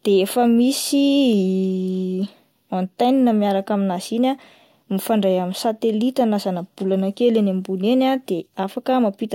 de efa misy antenina miaraka amin'azy iny ah mifandray amin'ny satelita na zana-bolana kely eny ambony eny ah de afaka mampita